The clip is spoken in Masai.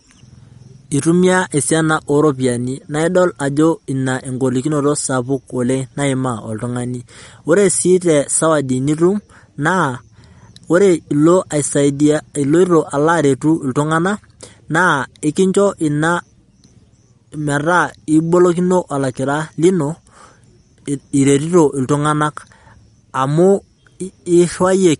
itumia esiana oropiani naa idol ajo ina egolikinoto sapuk aleng' naima iltung'ana. Oree sii sawadi nitum naa ore ilo ai saidia iloito aretu iltung'ana naa ekincho inaa meeta ikibolokino olakira lino iretito iltung'ana amu iriwayie